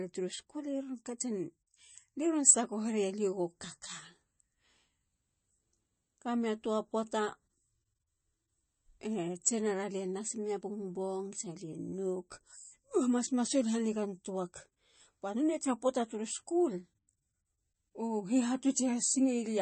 walia turu school. liron katsin. liron sagohohereya. lie go kaka. kameya toa poata. e tsinara lie nas meya bongbong. salie nog. no hamasmasul hanigantoak. ba. none tala poats turu school. u hihatuts i hasingeyalia